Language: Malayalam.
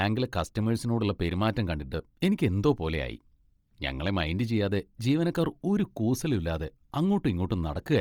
ബാങ്കിലെ കസ്റ്റമേഴ്സിനോടുള്ള പെരുമാറ്റം കണ്ടിട്ട് എനിക്ക് എന്തോ പോലെ ആയി. ഞങ്ങളെ മൈൻഡ് ചെയ്യാതെ ജീവനക്കാർ ഒരു കൂസലും ഇല്ലാതെ അങ്ങോട്ടും ഇങ്ങോട്ടും നടക്കുകയായിരുന്നു.